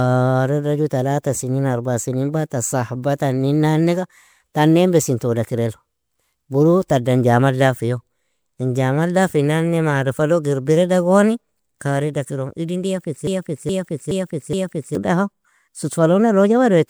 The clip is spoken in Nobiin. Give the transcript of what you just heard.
karida ju تلاتة سنين, arbaa sininbata, sahba tanin nane ga, tanain besin toda kir elo, buru tadan jaamal dafiyo, in jaamal dafi nani marهfalog irbireda goni, kareda kiro idin diya fiek ahoو sudfalo naloja werweak